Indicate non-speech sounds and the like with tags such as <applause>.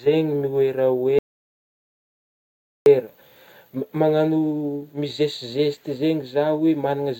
zegny mioeraoera <hesitation> managno mizesizesty zegny zah hoe magnana